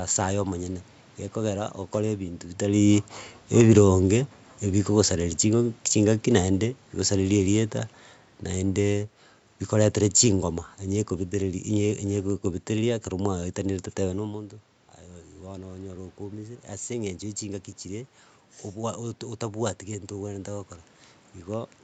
ase aye omonyene, gekogera okore ebinto bitari ebironge, ebigokosareri chigo chingaki naende, egosareri erieta, naendeeee bikoretere chingoma onye ekobetereri inye enye ego ekobetereria ekero mwagaetanire totebe na omonto, aye aye bono onyore okoumisire ase eng'encho ya chingaki chire obwa oto otabwati gento obwenerete gokora. Igo